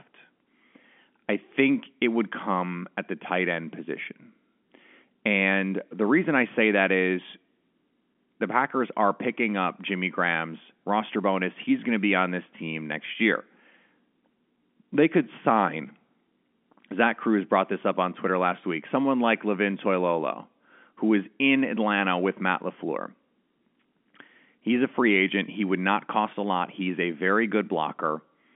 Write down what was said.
I think it would come at the tight end position. And the reason I say that is the Packers are picking up Jimmy Graham's roster bonus. He's going to be on this team next year. They could sign. Zach Kruse brought this up on Twitter last week. Someone like Levine Toilolo, who is in Atlanta with Matt LaFleur. He's a free agent. He would not cost a lot. He's a very good blocker.